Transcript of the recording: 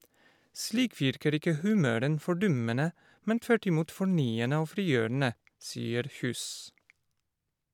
Slik virker ikke humoren fordummende, men tvert imot fornyende og frigjørende, sier Kjus.